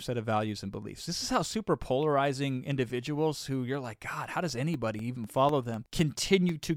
set of values and beliefs. This is how super polarizing individuals who you're like, God, how does anybody even follow them continue to